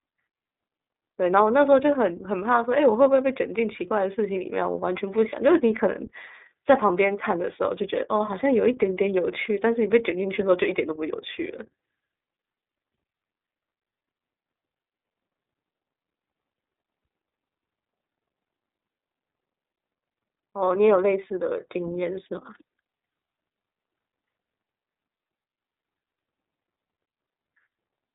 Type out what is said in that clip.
对，然后我那时候就很很怕说，哎、我会不会被卷进奇怪的事情里面啊我完全不想，就是你可能在旁边看的时候就觉得，哦，好像有一点点有趣，但是你被卷进去的时候就一点都不有趣了。哦，你也有类似的经验是吗？